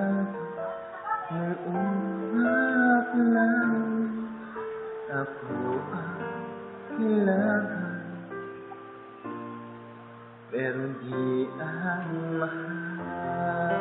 ng ulap lang Ako ang kailangan Pero di ang mahal